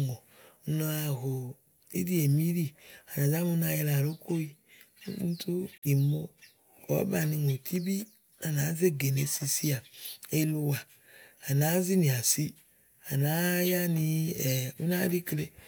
ùŋó. U na wa hò íɖìèmíɖì à nà zá mu ni ayila ɖòó koéyi. úni sú ìmo kayi ùú banìi úŋò tíbí, úni à nàá zegè nì esisià eli ùwà. À nàáá zinìà siì. À nàáá yá ni èé ú ná ɖi íkle